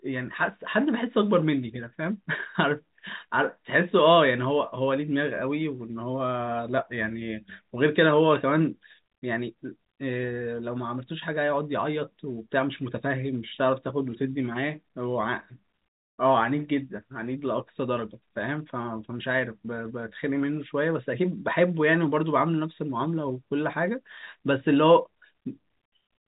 يعني حس حد بحسه اكبر مني كده فاهم عارف عارف تحسه اه يعني هو هو ليه دماغ قوي وان هو لا يعني وغير كده هو كمان يعني إيه لو ما عملتوش حاجه هيقعد يعيط وبتاع مش متفاهم مش هتعرف تاخد وتدي معاه هو ع- اه عنيد جدا عنيد لاقصى درجه فاهم ف- فمش عارف ب- بتخانق منه شويه بس اكيد بحبه يعني وبرضه بعامله نفس المعامله وكل حاجه بس اللي هو